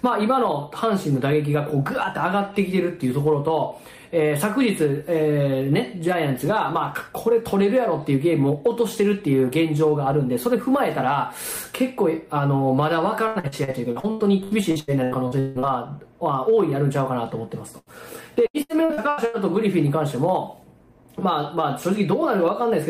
まあ、今の阪神の打撃がこう、ぐーって上がってきてるっていうところと、えー、昨日、えー、ね、ジャイアンツが、まあ、これ取れるやろっていうゲームを落としてるっていう現状があるんで、それ踏まえたら、結構、あの、まだわからない試合というか、本当に厳しい試合になる可能性っていうのは、まあ、大いにあるんちゃうかなと思ってますと。で、2戦目の高橋アルとグリフィンに関しても、まあまあ正直どうなるかわかんないですけ